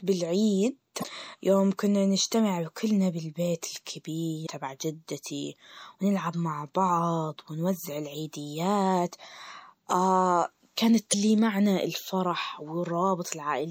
بالعيد, يوم كنا نجتمع كلنا بالبيت الكبير تبع جدتي, ونلعب مع بعض, ونوزع العيديات, كانت لي معنى الفرح والروابط العائلية